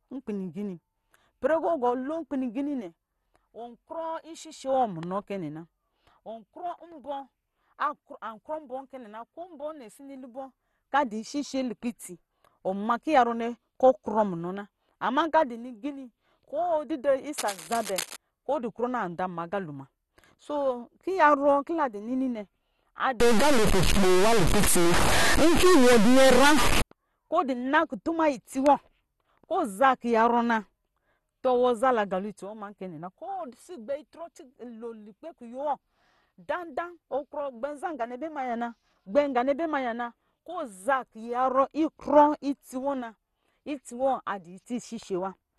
nkpi lingini ɔgɔɔ lo ipɛrɛ kɔ gɔɔ lo nkpi lingini nɛ ɔnkrɔ ishishe wɔ munɔ kɛ nɛ na ankrɔ mbɔ ko mbɔ nɛ asi nɔ lubɔ kɔ adɔ ishishe lukpɛ itsi ɔma kiyarɔ nɛ kɔ ɔkrɔ munɔ na ama nkɔ adɔ lingini ko ɔma isa zabe kɔ ɔ dɔ krɔ na anza ma aga lo ma, so, kiyarɔ kɔ ladi nini nɛ adɔ aga lo kukpo wa lukpɛ itsi na nkɔ wɔ dɔ nyɛ mayra kɔ ɔdu na kutuma luka ɛ itsi wɔ kɔ ɔza kiyanɔ na tɔ wɔ zaa nagalo itsi wɔ ma kɛ nɛ na ko wɔ si gbɛ itrɔ lo lukpɛ kuyo wɔ danda, ɔ gbɛ nza nga nɛ bɛ mayana lukpɛ kuyo wɔ kɔ ɔza kiyarɔ ikrɔ itsi wɔ na itsi wɔ adɔ itsi ishishe wa